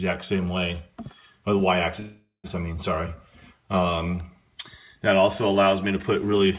exact same way, or the y-axis I mean, sorry. Um, that also allows me to put really